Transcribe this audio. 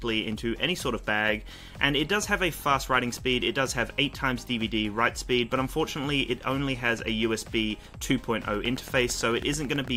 into any sort of bag, and it does have a fast writing speed. It does have 8 times DVD write speed, but unfortunately it only has a USB 2.0 interface, so it isn't going to be